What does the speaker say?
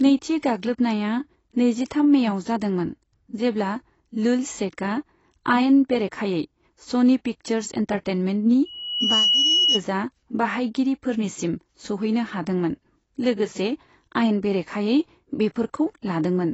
नैथि गाग्लोबनाया नैजिथाम मेआव जादोंमोन, जेब्ला लुल्जसेकआ आयेन बेरेखायै स'नि पिक्चार्स एन्टारटेनमेन्टनि बाजिनै रोजा बाहायगिरिफोरनिसिम सौहैनो हादोंमोन, लोगोसे आयेन बेरेखायै बेफोरखौ लादोंमोन।